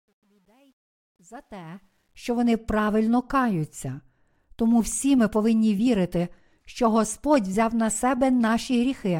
людей за те, що вони правильно каються. Тому всі ми повинні вірити, що Господь взяв на себе наші гріхи,